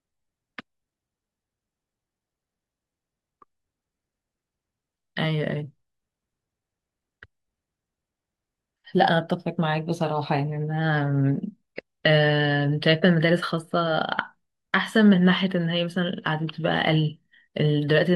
ايوه ايوه لا انا اتفق معاك بصراحة يعني انا آم، شايفة المدارس خاصة احسن من ناحية ان هي مثلا القعدة بتبقى اقل ال- دلوقتي